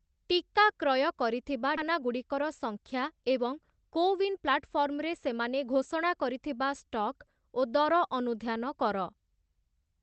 ଟିକା କ୍ରୟ କରିଥିବା ଡାକ୍ତରଖାନାଗୁଡ଼ିକର ସଂଖ୍ୟା ଏବଂ କୋୱିନ ପ୍ଲାଟଫର୍ମରେ ସେମାନେ ଘୋଷଣା କରିଥିବା ଷ୍ଟକ ଓ ଦର ଅନୁଧ୍ୟାନ କର ।